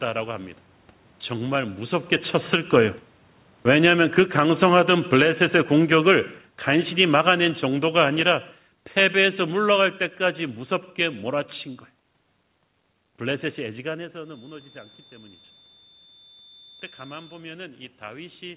합니다. 정말 무섭게 쳤을 거예요. 왜냐하면 그 강성하던 블레셋의 공격을 간신히 막아낸 정도가 아니라 패배에서 물러갈 때까지 무섭게 몰아친 거예요. 블레셋이 애지간에서는 무너지지 않기 때문이죠. 근데 가만 보면은 이 다윗이